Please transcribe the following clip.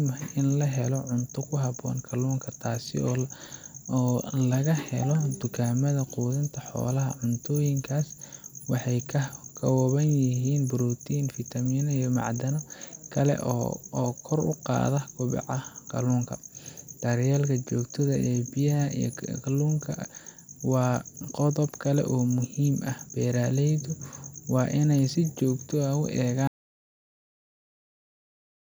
ah in la helo cunto ku habboon kalluunka, taas oo laga helo dukaamada quudinta xoolaha, cuntooyinkaas waxay ka kooban yihiin borotiin, fitamiin iyo macdano kale oo kor u qaada kobaca kalluunka. Daryeelka joogtada ah ee biyaha iyo kalluunka waa qodob kale oo muhiim ah, beeraleydu waa in ay si joogto ah u eegaan